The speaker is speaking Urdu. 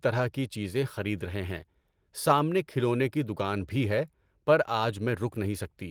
طرح کی چیزیں خرید رہے ہیں۔ سامنے کھلونے کی دکان بھی ہے پر آج میں رُک نہیں سکتی۔